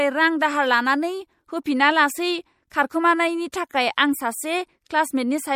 रां दाहार लानानै होफिनालासै खारखोमानायनि थाखाय आं सासे क्लासमेटनि